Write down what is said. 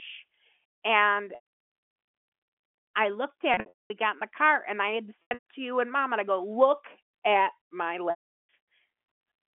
And I looked at it when we got in the car and I had to send it to you and mom. And I go, look at my legs.